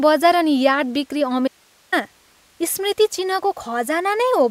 बजार अनि यार्ड बिक्री स्मृति चिह्नको खजाना नै हो